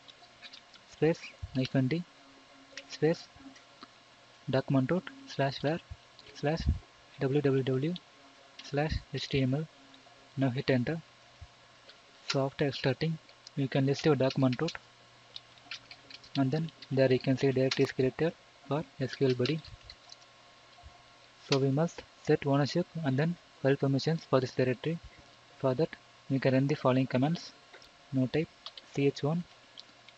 space hyphen d space document root slash var slash www slash html. Now hit enter. So after extracting, you can list your document root and then there you can see directory is created for SQL buddy so we must set ownership and then file permissions for this directory for that we can run the following commands No type chown